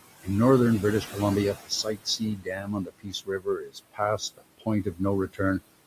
In northern British Columbia, the Site C dam on the Peace River is past the point of no return